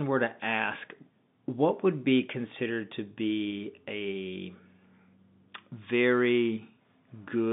were to ask, what would be considered to be a very